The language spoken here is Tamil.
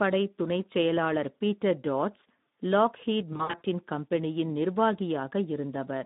துணைச் செயலாளர் பீட்டர் டாட்ஸ் லாக்ஹீட் மார்ட்டின் கம்பெனியின் நிர்வாகியாக இருந்தவர்.